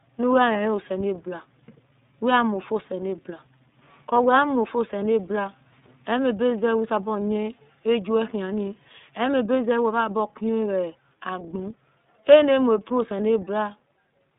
omu-uweyoleoselebua wea mafioselebua uweamofioselebua amibezewesa boyaguwehini amibezewemasaiheazn anamofioselebua